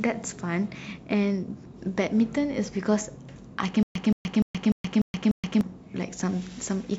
thats fun and badminton is because I can like some some